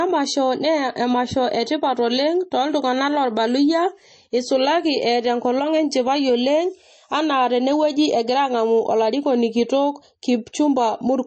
masho naa emasho etipat oleng tooltung'anak loorbaluyia isulaki eeta enkolong enchipai oleng anaa tenewueji egira aang'amu olarikoni kitok Kipchumba